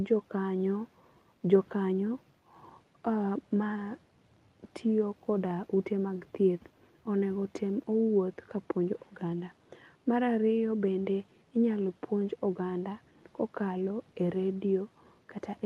jo kanyo jo kanyo ma tiyo koda ute mag thieth onengo otem owuoth ka puonjo oganda. Mar ariyo bende inyalo puonj oganda kokalo e radio kata e